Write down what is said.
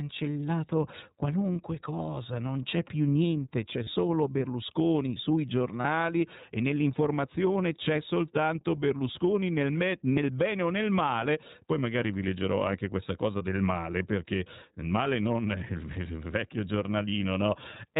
cancellato qualunque cosa, non c'è più niente, c'è solo Berlusconi sui giornali e nell'informazione coalizione c'è soltanto Berlusconi nel, me- nel bene o nel male. Poi magari vi leggerò anche questa cosa del male, perché il male non è il vecchio giornalino, no?